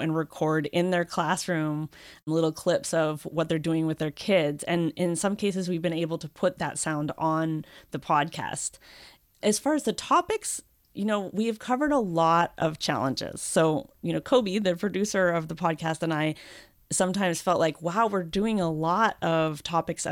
and record in their classroom little clips of what they're doing with their kids. And in some cases, we've been able to put that sound on the podcast. As far as the topics, you know, we've covered a lot of challenges. So, you know, Kobe, the producer of the podcast, and I sometimes felt like, wow, we're doing a lot of topics